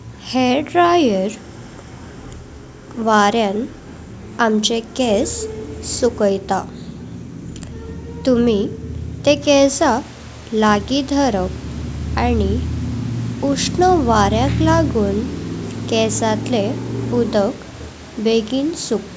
Hair dryer वार्यान आमचे केस सुकैत। तुम्ही तेह केसां लागी धरप आनी उष्ण वार्याक लागतून केसातले उदक बेगिन